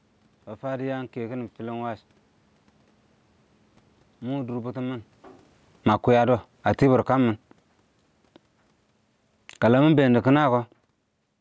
bə fədɔ yəəm kɛkɪn fɪlɪnwəs, ɪng mɔdʊr bʊtʊmɪn, mə kʊyədɔ ə tɪbɪr ɪng kəmmɪn, kə ləm mɪn ɪng bɛɛn dɪ kɪnə kɔ,